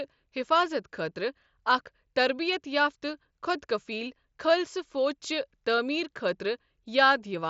حِفاظت خٲطرٕ اکھ تربیت یافتہٕ، خۅد کفیل خالصہ فوج چہِ تعمیر خٲطرٕ یاد یِوان